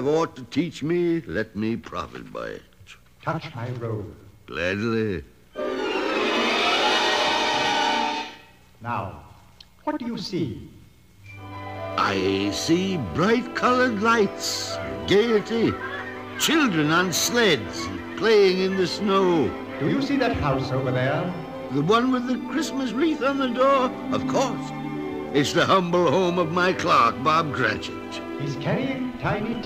aught to teach me, let me profit by it. Touch my robe. Gladly. Now, what do you see? I see bright colored lights, gaiety, children on sleds playing in the snow. Do you see that house over there? The one with the Christmas wreath on the door? Of course. It's the humble home of my clerk, Bob Cratchit. He's carrying Tiny